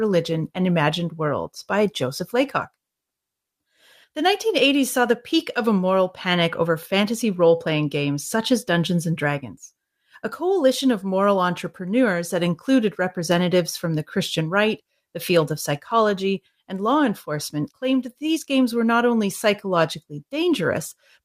religion, and imagined worlds by Joseph Laycock. The 1980s saw the peak of a moral panic over fantasy role playing games such as Dungeons and Dragons. A coalition of moral entrepreneurs that included representatives from the Christian right, the field of psychology, and law enforcement claimed that these games were not only psychologically dangerous,